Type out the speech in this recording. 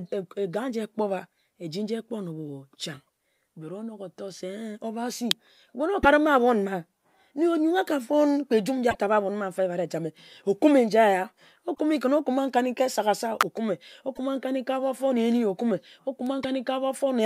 egia, nji ekpor ba, eji nji ekpor nob-o, chang. But onok otor se, Obasi we na okarem ahbon ma, nne onyuk aka fon kpe ejum nji aki tabe ahbon ma-fa okume njia ehya. Kǝn okuma nkani-ka esagasa-o, okuma bofor-na eni-o, okuma nkani-nka bofor-na